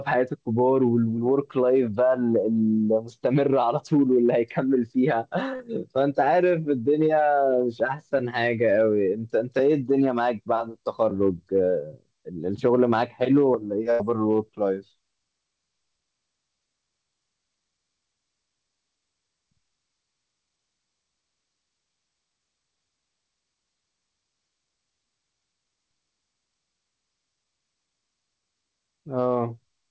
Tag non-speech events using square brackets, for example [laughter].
في حياة الكبار والورك لايف بقى ال- المستمرة على طول واللي هيكمل فيها [laughs] فأنت عارف الدنيا مش أحسن حاجة أوي أنت أنت إيه الدنيا معاك بعد التخرج آه، ال- الشغل معاك حلو ولا إيه أخبار الورك لايف؟ آه